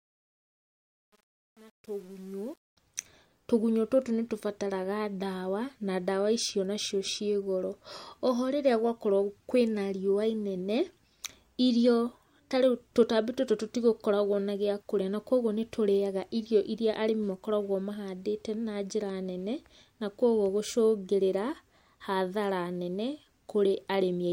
nĩ ikoragwo ikĩgĩa na tũgunyũ, tũgunyũ tũtũ nĩ tũbataraga ndawa, na ndawa icio nacio ciĩ goro, oho rĩrĩa gwakorwo kwĩna riũa inene, irio ta rĩu tũtambi tũtũ tũtikoragwo na gĩakũrĩa na koguo nĩ tũrĩaga irio iria arĩmi makoragwo mahandĩte na njĩra nene, na koguo gũcũngĩrĩra hathara nene kũrĩ arĩmi a